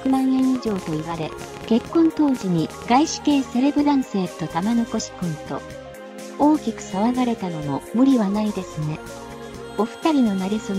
万円以上と言われ、結婚当時に外資系セレブ男性と玉残し君と、大きく騒がれたのも無理はないですね。お二人の馴れ初め